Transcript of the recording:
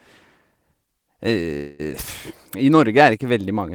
I Norge er det ikke veldig mange